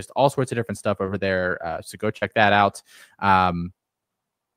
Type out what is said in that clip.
all sorts of different stuff over there. Uh, so go check that out. Um,